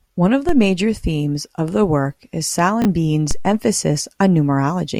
One of the major themes of the work is Salimbene's emphasis on numerology.